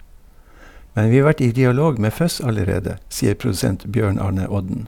Men vi har vært i dialog med Fuzz allerede, sier produsent Bjørn Arne Odden.